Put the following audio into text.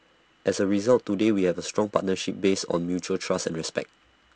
as A result today we have A strong partnership based on mutual trust and respect